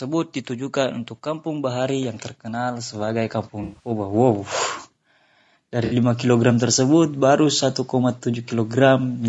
tersebut ditujukan untuk Kampung Bahari yang terkenal sebagai kampung narkoba. Wow. Dari 5 kg tersebut baru 1,7 kg